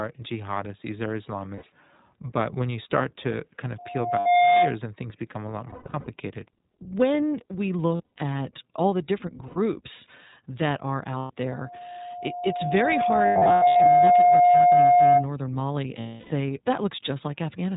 jihadists, these are Islamists. But when you start to kind of peel back the layers, and things become a lot more complicated when we look at all the different groups that are out there, it's very hard not to look at what's happening, say, in northern Mali say, that looks just like Afghanistan.